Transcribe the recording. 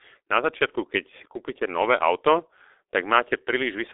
na začiatku, keď si kúpite nové auto, tak máte príliš vysokú